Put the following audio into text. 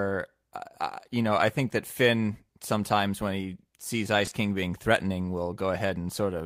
uh, uh you know, I think that Finn sometimes when he sees Ice King being threatening will go ahead and sort of